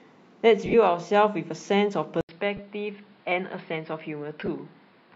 let's view ourselves with a sense of perspective and a sense of humour too